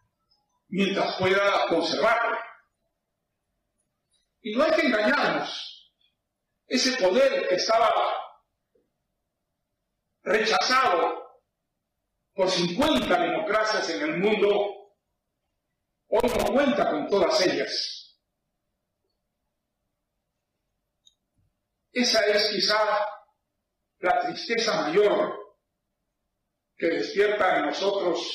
mientras pueda conservarlo. Y no hay que engañarnos. Ese poder que estaba rechazado por 50 democracias en el mundo hoy no cuenta con todas ellas. Esa es quizá la tristeza mayor que despierta en nosotros